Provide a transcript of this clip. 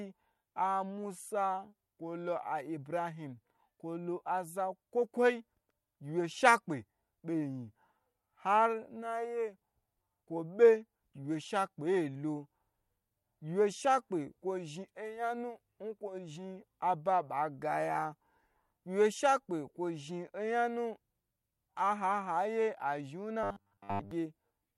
a musa kwo lo a ibrahim kwolo azakwo kwoyi gyiwye shakpe bei yin ar nnaye kwo be gyiwye shakpe lo, gyiwye shakpe kwo zhin oyanunkwo zhin aba ba gaya gyiwye shakpe kwo zhin oyanu nha ha yi ye agye